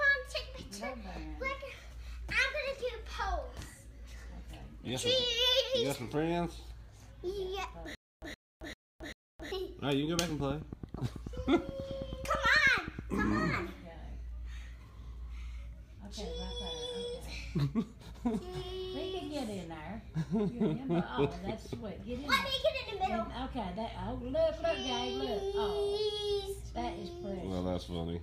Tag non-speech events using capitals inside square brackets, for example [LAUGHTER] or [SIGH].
on, take a picture. Look, I'm gonna do a pose. Okay. You got, some, you got some friends? Yeah. All right, you can go back and play. Okay, right there. Okay. we [LAUGHS] can get in there. [LAUGHS] Oh, that's sweet. Get in Let there. me get in the middle. okay, that, oh, look, look, Gabe, look. Oh, that is pretty. Well, that's funny.